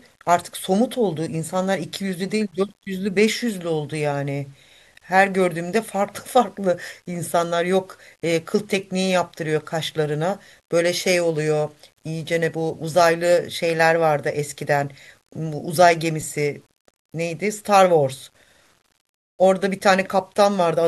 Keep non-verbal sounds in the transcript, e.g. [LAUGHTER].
Artık somut oldu. İnsanlar iki yüzlü değil dört yüzlü beş yüzlü oldu yani. Her gördüğümde farklı [LAUGHS] farklı insanlar yok e, kıl tekniği yaptırıyor kaşlarına. Böyle şey oluyor. iyice ne bu uzaylı şeyler vardı eskiden. Bu Uzay gemisi neydi? Star Wars. Orada bir tane kaptan vardı.